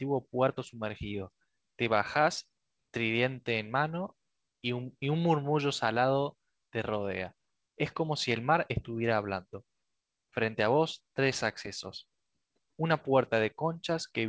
antiguo puerto sumergido. Te bajás, tridente en mano, y un, y un murmullo salado te rodea. Es como si el mar estuviera hablando. Frente a vos, tres accesos. Una puerta de conchas que